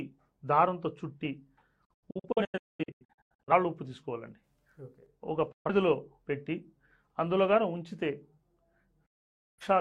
దారంతో చుట్టి ఉప్పు అనేది రాళ్ళు ఉప్పు తీసుకోవాలండి ఒక ప్రమిదిలో పెట్టి అందులో కానీ ఉంచితే సాక్షాత్